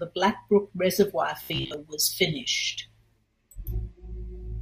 the Blackbrook Reservoir feeder was finished.